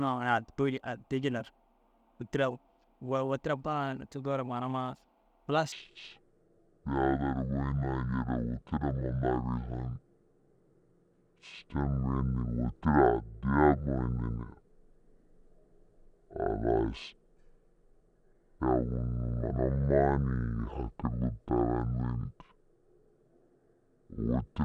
addi jillar wôtira baa cikoo manama pulase ziyadar goyina jillar wôtira munda ginna sistem geyindi ni wôtira addiya goyindi ni halas te agu mura amma na hakindu tagandig wôtira